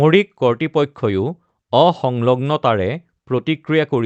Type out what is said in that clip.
সামৰিক কৰ্তৃপক্ষইও অসংলগ্নতাৰে প্ৰতিক্ৰিয়া